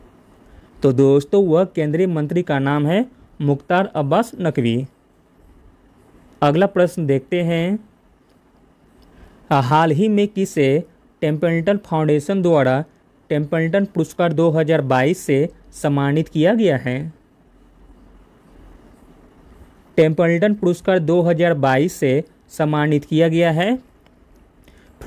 तो दोस्तों वह केंद्रीय मंत्री का नाम है मुख्तार अब्बास नकवी अगला प्रश्न देखते हैं हाँ, हाल ही में किसे टेम्पल्टन फाउंडेशन द्वारा टेम्पल्टन पुरस्कार 2022 से सम्मानित किया गया है टेम्पल्टन पुरस्कार 2022 से सम्मानित किया गया है